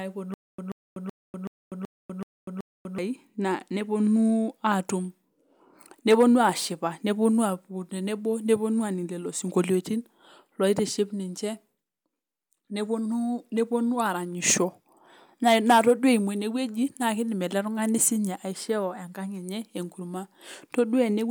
keponu sai neponu atum neponu ashipa neponu atumo tenebo neponu ashipakino lelo sikoliotin loitiship ninche. Neponu aranyisho naa todua eimu ene wueji naa, keidim ele tung'ani sininye aishoo enkang enye ekurma. Todua ene